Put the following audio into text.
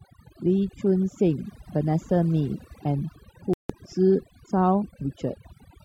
Lee Choon Seng Vanessa Mae and Hu Tsu Tau Richard